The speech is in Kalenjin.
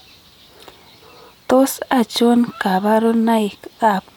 Tos achon kabarunaik ab